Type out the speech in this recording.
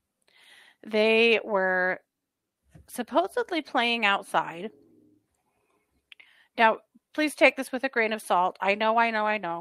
they were supposedly playing outside. Now, please take this with a grain of salt. I know, I know, I know.